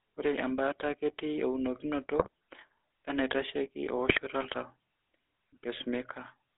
Ore embaata ketii eunokinoto enaitasheiki eoshoto oltau(empacemaker).